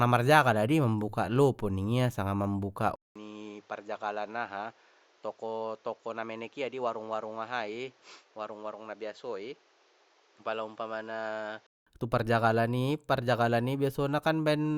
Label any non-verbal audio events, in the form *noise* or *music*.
na marjagal adi mambuka lopo ningia sanga mambuka parjagalan aha toko toko na menek i adi warung warung ahai *noise* warung warung na biaso i *noise* pala umpamana tu parjagalan i parjagalan i biasona kan baen